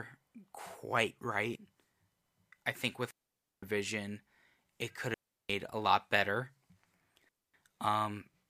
quite right. I think with revision, it could made a lot better. Um,